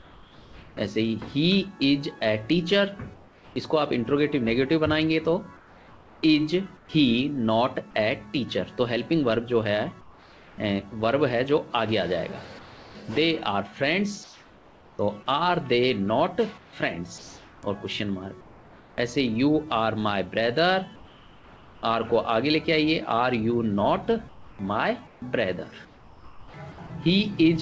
running ऐसे ही ही is a teacher इसको आप इंट्रोगेटिव नेगेटिव बनाएंगे तो is he not a teacher तो हेल्पिंग वर्ब जो है वर्ब है जो आगे आ जाएगा दे आर फ्रेंड्स तो आर दे नॉट फ्रेंड्स और क्वेश्चन मार्क ऐसे you are my brother are को आगे लेके आइए are you not my brother he is